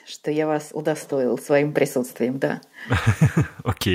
что я вас удостоил своим присутствием, да. Окей,